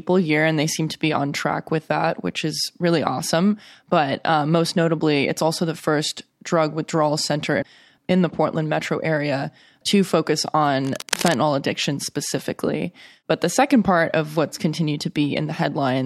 people a year, and they seem to be on track with that, which is really awesome. But uh, most notably, it's also the first drug withdrawal center in the Portland metro area to focus on fentanyl addiction specifically. But the second part of what's continued to be in the headlines